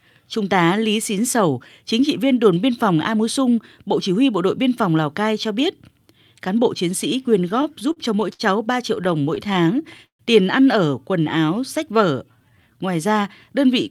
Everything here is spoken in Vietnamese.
Trung tá Lý Xín Sầu, chính trị viên đồn biên phòng Amu Sung, Bộ Chỉ huy Bộ đội Biên phòng Lào Cai cho biết, cán bộ chiến sĩ quyên góp giúp cho mỗi cháu 3 triệu đồng mỗi tháng, tiền ăn ở, quần áo, sách vở. Ngoài ra, đơn vị